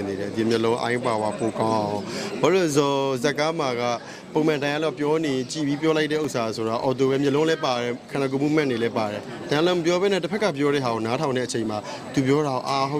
်နေတယ်ဒီမျိုးလုံးအိုင်းပါဝါပိုကောင်းဘာလို့ဆိုဇက်ကားမာကပုံမှန်တန်းကတော့ပြောနေကြည်ပြီးပြောလိုက်တဲ့ဥစ္စာဆိုတော့အော်တိုပဲမျိုးလုံးလည်းပါတယ်ခန္ဓာကိုယ်မှုမှတ်နေလည်းပါတယ်တန်းလည်းမပြောဘဲနဲ့တစ်ဖက်ကပြောတဲ့ဟာကိုနားထောင်တဲ့အချိန်မှာသူပြောတာအာဟု